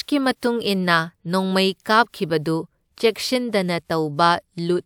ꯃꯇꯨꯡ ꯏꯟꯅ ꯅꯣꯡꯃꯩ ꯀꯥꯞꯈꯤꯕꯗꯨ ꯆꯦꯛꯁꯤꯟꯗꯅ ꯇꯧꯕ ꯂꯨꯠ